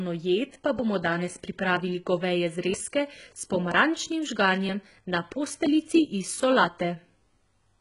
jed pa bomo danes pripravili goveje zrezke s pomarančnim žganjem na posteljici iz solate!